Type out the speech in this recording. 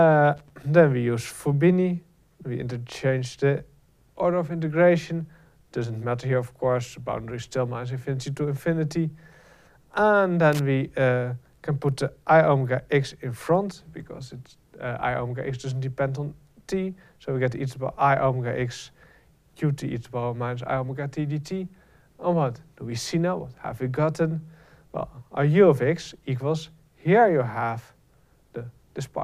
Uh, then we use Fubini. We interchange the order of integration. Doesn't matter here, of course. The boundary is still minus infinity to infinity. And then we uh, can put the i omega x in front because it's, uh, i omega x doesn't depend on t. So we get e to the power i omega x qt e to the power minus i omega t dt. And what do we see now? What have we gotten? Well, our u of x equals here you have the, this part